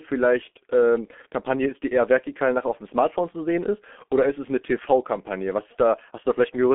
vielleicht ähm, Kampagne ist, die eher vertikal nach auf dem Smartphone zu sehen ist, oder ist es eine TV-Kampagne? Was ist da, hast du da vielleicht ein